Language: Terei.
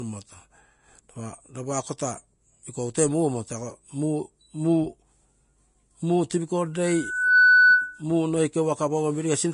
nomoto, iopa iko egu mugomoto muu difficult day, muu noikei work bougainville gee sinto